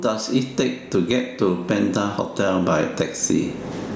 Does IT Take to get to Penta Hotel By Taxi